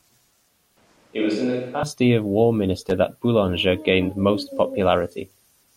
It was in the capacity of War Minister that Boulanger gained most popularity.